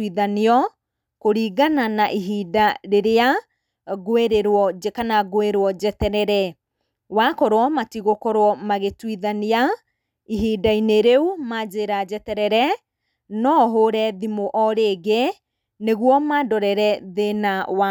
ũtuithanio kũringana na ihinda rĩrĩa ngwĩrĩrwo kana ngwĩrwo njeterere. Wakorwo matigũkorwo magĩtuithania ihindainĩ rĩu manjĩra njeterere, no hũre thimũ o rĩngĩ nĩguo mandorere thĩna